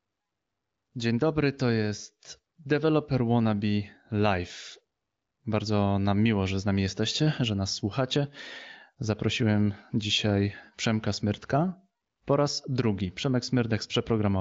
Dzień dobry, to jest Developer Wannabe Live. Bardzo nam miło, że z nami jesteście, że nas słuchacie. Zaprosiłem dzisiaj Przemka Smyrtka po raz drugi. Przemek Smyrtek z Przeprogramowanych.